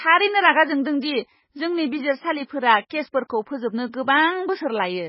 थारैनो रागा जोंदों दि जोंनि बिजिरसालिफोरा केसफोरखौ फोजोबनो गोबां बोसोर लायो!